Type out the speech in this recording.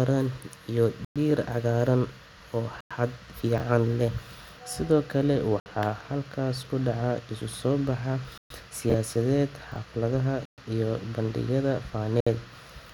ciyaaraan, iyo dhir cagaaran oo hadh fiican leh. Sidoo kale, waxaa halkaas ka dhaca isu soo baxyada siyaasadeed, xafladaha, iyo bandhigyada faneed.